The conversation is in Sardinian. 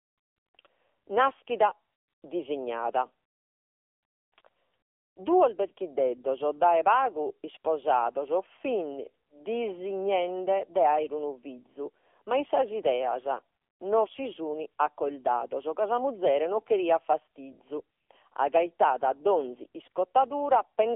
Naschida dissignada. Duos berchiddesos dae pagu isposados fin dissignende de aere unu fizu ma in sas 'ideas no si sun accordados ca sa muzere no cheriat fastizu, 'onzi iscottadura